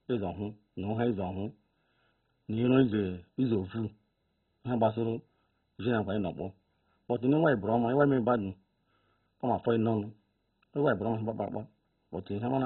izi ohu nu nhe izioku nu iro ize ovu nu ihe gbasiru ojiagua ken inu kpo butu iwai buruoma iwai mobadu nkpoma fuyi nu-onu iwai buruoma nhe bekpa-azipa-but